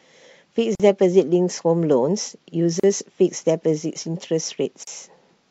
fixed deposit linked home loans uses fixed deposit interest rates